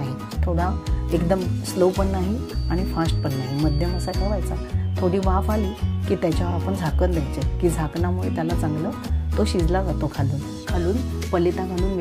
नाही थोडा एकदम स्लो पण नाही आणि फास्ट पण नाही मध्यम असा ठेवायचा थोडी वाफ आली की त्याच्यावर आपण झाकण द्यायचे की झाकणामुळे त्याला चांगलं तो शिजला जातो खालून खालून पलिता घालून